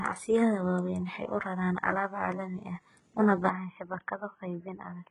Ganacsiyada waaweyn waxay u raraan alaab caalami ah, una baahan shabakado qaybin adag.